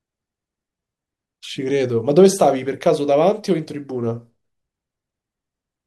ci credo. Ma dove stavi? Per caso davanti o in tribuna?